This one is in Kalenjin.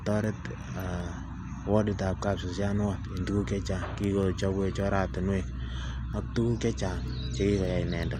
aah wardit ab kapsasian ward en tuguk chechang kikochobwech oratinwek ak tuguk chechang chekikoyai inendet